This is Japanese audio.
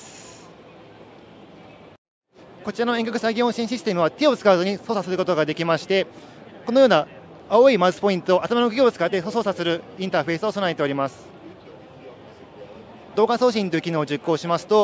すこちらの遠隔作業支援システムは手を使わずに操作することができましてこのような青いマウスポイントを頭の企業を使って操作するインターフェースを備えております動画送信という機能を実行しますと